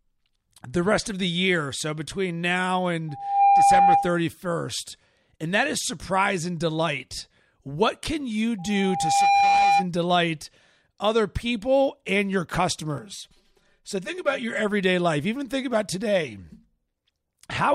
the rest of the year. So between now and December 31st, and that is surprise and delight. What can you do to surprise and delight other people and your customers? So think about your everyday life. Even think about today. How